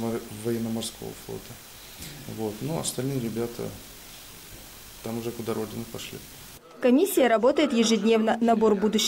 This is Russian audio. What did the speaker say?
военно-морского флота. Вот. Ну, остальные ребята там уже куда родину пошли. Комиссия работает ежедневно. Набор будущих